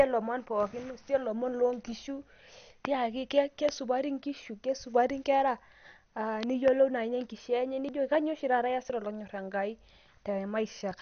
lomon pookin, nosie ilomon loonkishu, tiaki kesupati nkishu? ,kesupati nkera? aa niyiolou nai ine nkishaa enye nijoki kainyioo oshi taata iyasita olonyor enkai te maisha,